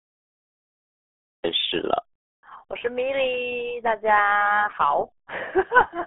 来室了。我是 Milly，大家好，不